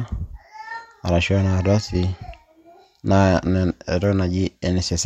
arashu enardasi, na entoki naji NSSF.